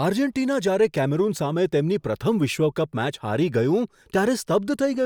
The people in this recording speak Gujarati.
આર્જેન્ટિના જ્યારે કેમરૂન સામે તેમની પ્રથમ વિશ્વ કપ મેચ હારી ગયું, ત્યારે સ્તબ્ધ થઈ